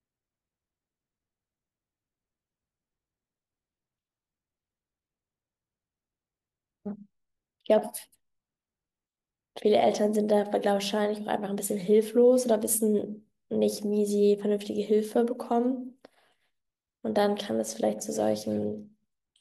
Ich glaube, viele Eltern sind da glaub, wahrscheinlich auch einfach ein bisschen hilflos oder wissen nicht, wie sie vernünftige Hilfe bekommen. Und dann kann es vielleicht zu solchen